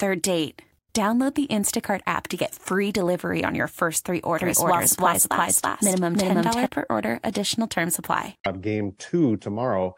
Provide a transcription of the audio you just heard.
third date. Download the Instacart app to get free delivery on your first three orders while supplies last. Minimum $10 per order, additional term supply. Game two tomorrow